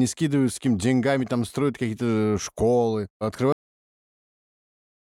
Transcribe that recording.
скидывают с кем деньгами, там строят какие-то э, школы, открывают